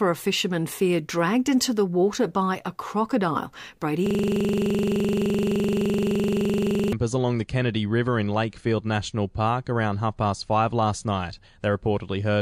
a fisherman feared dragged into the water by a crocodile. Brady campers along the Kennedy River River in Lakefield National Park around half past five last night. They reportedly heard